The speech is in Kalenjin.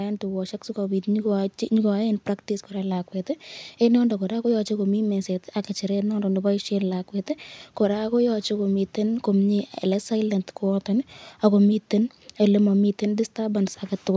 en tukoshek sikobit konyokoyoen practice kora lakwet en en yundon kora koyoche komii meset ak ng'echeret nondon neboishen lakwet, kora koyoche komiten komie elee silent koyoton ak komiten elemomiten disturbance aketukul.